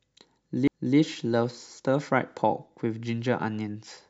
Lish loves Stir Fry Pork with Ginger Onions